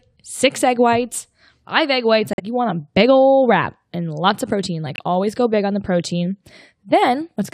six egg whites, five egg whites. Like, you want a big old wrap and lots of protein. Like, always go big on the protein then what's